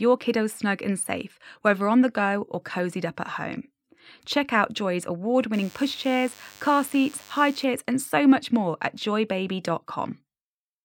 your kiddos snug and safe, whether on the go or cozied up at home. Check out Joie's award winning pushchairs, car seats, high chairs, and so much more at joiebaby.com.